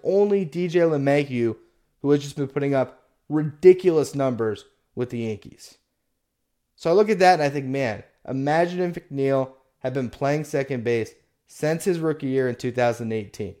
only DJ LeMahieu who has just been putting up ridiculous numbers with the Yankees. So I look at that and I think, man, imagine if McNeil had been playing second base since his rookie year in 2018.